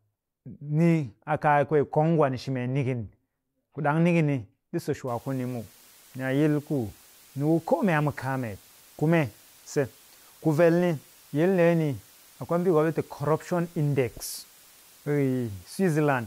ni a kaa kwee kong ngwan shi mee nikin. Ku ɗang nikin ni ɗi so-shwaa kuni muw. Ni a yil ku niku koo mee a mu kaa met, kume se. Ku vel ni, yil ndeeni, akwai mbii ku mop te corruption index. Ɓe yi switzerland,